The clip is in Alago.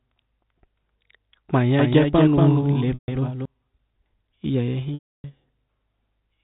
kuma ny ya gyo kpanu leba lo iyeye hin